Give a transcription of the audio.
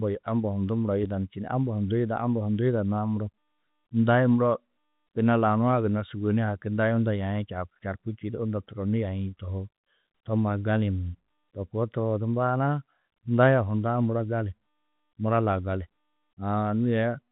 yê amba hundu muro yidan? Čini. Amba hundu, amba hundu yidannaá muro ndai muro, gunna lau nuã sûgone haki ndai unda yaĩ čarkú. Čarkú čîidi unda turonnu yaĩ tohú. To mannu gali-ĩ munum. To koo tohoo, odu maana-ã ndai a hundã muro gali. Mura lau gali. Aã nû aya